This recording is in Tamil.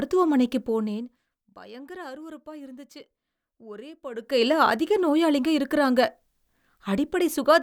மருத்துவமனைக்குப் போனேன். பயங்கர அருவருப்பா இருந்துச்சு. ஒரே படுக்கையில அதிக நோயாளிங்க இருக்குறாங்க, அடிப்படை